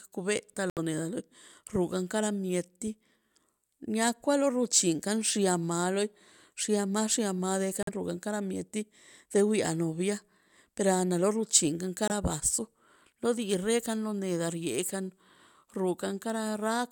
kubet lo neda loi duxi kan duxi chingan axta el momento na wlax diikaꞌ to ka bxin la diikaꞌ no antiguo porque to de llila balaten lli diki